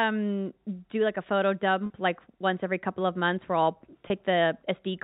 um, do like a photo dump, like once every couple of months, where I'll take the SD